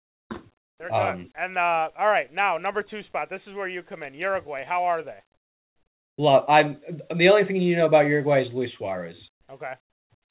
They're good. Um, and uh, all right, now number two spot. This is where you come in. Uruguay. How are they? Well, I'm the only thing you know about Uruguay is Luis Suarez. Okay